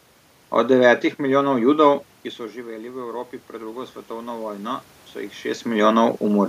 Od devetih milijonov Judov, ki so živeli v Evropi pred drugo svetovno vojno, so jih šest milijonov